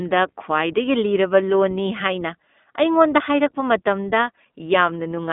ꯈ꯭ꯋꯥꯏꯗꯒꯤ ꯂꯤꯔꯕ ꯂꯣꯟꯅꯤ ꯍꯥꯏꯅ ꯑꯩꯉꯣꯟꯗ ꯍꯥꯏꯔꯛꯄ ꯃꯇꯝꯗ ꯌꯥꯝꯅ